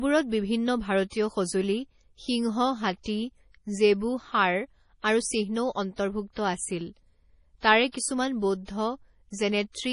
সেইবোৰত বিভিন্ন ভাৰতীয় সঁজুলি সিংহ হাতী জেবু ষাঁড় আৰু চিহ্নও অন্তৰ্ভুক্ত আছিল তাৰে কিছুমান বৌদ্ধ যেনে ট্ৰি